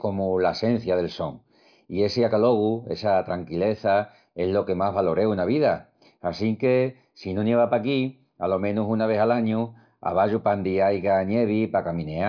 comu l'assencia del son. I essi acalogu, essa tranquileza es lo que más valoreu ena vida. Assinque si no nieva paquí, alo menus una ves al añu, aballu pandi aiga nievi pa